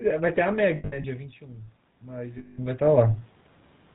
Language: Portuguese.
É, Vai ter a Mega, né, dia 21, mas não vai estar lá.